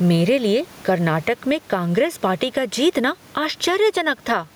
मेरे लिए कर्नाटक में कांग्रेस पार्टी का जीतना आश्चर्य जनक था।